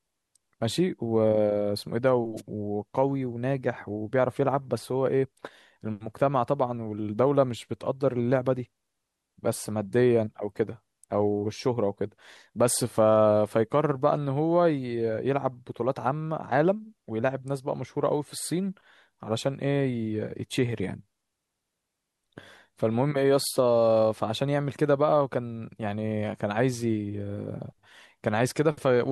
ماشي واسمه ايه ده و- وقوي وناجح وبيعرف يلعب بس هو ايه المجتمع طبعا والدولة مش بتقدر اللعبة دي بس ماديا او كده او الشهرة او كده بس ف... فيقرر بقى ان هو ي... يلعب بطولات عام عالم ويلعب ناس بقى مشهورة قوي في الصين علشان ايه ي... يتشهر يعني فالمهم ايه يا اسطى فعشان يعمل كده بقى وكان يعني كان عايز ي... كان عايز كده فوقع